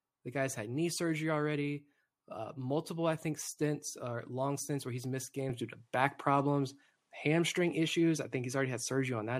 The guy's had knee surgery already, uh, multiple, I think, stints or long stints where he's missed games due to back problems, hamstring issues. I think he's already had surgery on that